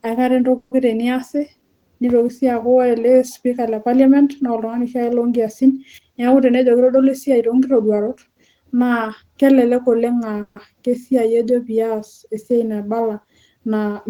aikata entoki teneasi, nitoki sii aaku ore ele spika le parliament naa oltungani oshiake loo nkiasin, neeku tenejo kitodolu esiai too nkitaduarot naa kelelek oleng' aa esiai ejo peayas esiai naibala naa